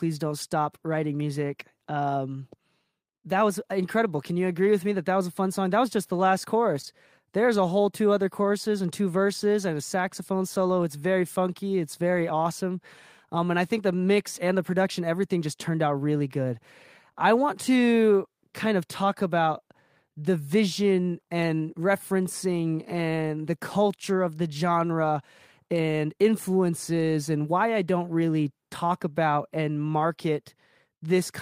Please don't stop writing music. Um, that was incredible. Can you agree with me that that was a fun song? That was just the last chorus. There's a whole two other choruses and two verses and a saxophone solo. It's very funky. It's very awesome. Um, and I think the mix and the production, everything just turned out really good. I want to kind of talk about the vision and referencing and the culture of the genre and influences and why I don't really talk about and market this